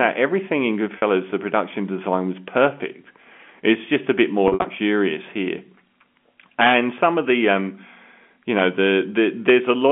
that, everything in Goodfellas, the production design was perfect. It's just a bit more luxurious here, and some of the, um, you know, the, the, there's a lot